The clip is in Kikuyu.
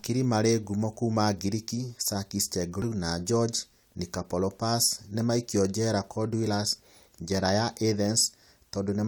marĩ ngumo kuuma Ngiriki, Sakis Kechagioglou na George Nikolakopoulos, nĩ maikio njera Korydallus, njera ya Athens, tondũ nĩ